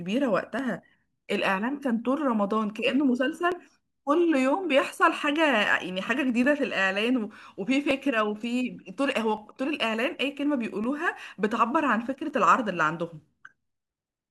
كبيرة وقتها الإعلان كان طول رمضان كأنه مسلسل كل يوم بيحصل حاجة يعني حاجة جديدة في الإعلان و- وفي فكرة وفي طول هو طول الإعلان أي كلمة بيقولوها بتعبر عن فكرة العرض اللي عندهم